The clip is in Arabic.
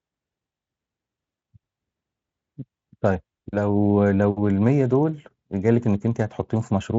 طيب لو لو المية دول جالك انك انت هتحطيهم في مشروع